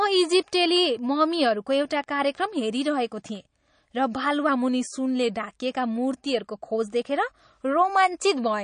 इजिप्टेली ममीहरूको एउटा कार्यक्रम हेरिरहेको थिएँ र बालुवा मुनि सुनले ढाकिएका मूर्तिहरूको खोज देखेर रोमाञ्चित भएँ।